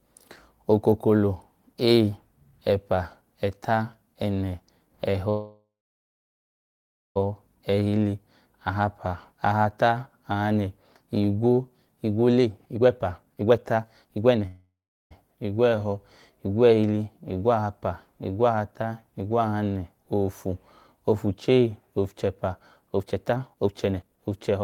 Okokolo, ei ẹpa ẹta ẹnẹ ẹhọ ẹhili ahapa ahata ahanẹ igwo igwolei igwẹpa igwẹẹnẹ igwẹẹhọ igwẹẹhili igwahapa igwahata igwahane, ofu ofuchei ofuchẹpa ofuchẹta ofchẹnẹ ofchẹhọẹ